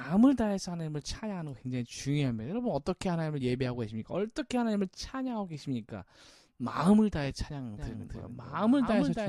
마음을 다해서 하나님을 찬양하는 거 굉장히 중요합니다. 여러분 어떻게 하나님을 예배하고 계십니까? 어떻게 하나님을 찬양하고 계십니까? 마음을 다해 찬양 드리는 거예요. 마음을 다해서